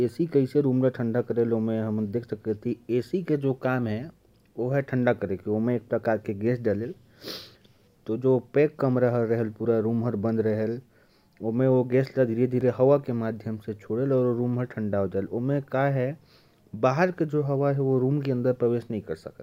से हम अपने रूम को कैसे ठंडा कर सकते हैं, इसे हम देख सकते हैं। इसमें एक प्रकार की गैस डाली जाती है, जो रूम को ठंडा करती है। ऐसी, बाहर की हवा को अंदर आने नहीं देती, और इसी प्रकार से